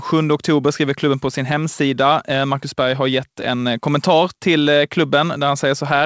7 oktober, skriver klubben på sin hemsida. Eh, Marcus Berg har gett en eh, kommentar till eh, klubben där han säger så här.